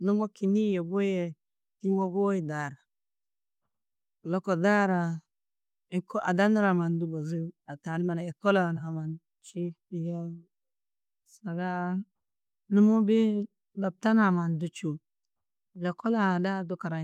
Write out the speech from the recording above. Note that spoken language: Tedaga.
Numo kînnii yê bui-ĩ yê numo bui-ĩ daaru. Lôko daarã êko ada nurã mannu du buzi tani mannu êkol-ã ha mannu čî dige saga numo bui-ĩ, laptan-ã mannu du čûo. Lokol-ã ada-ã du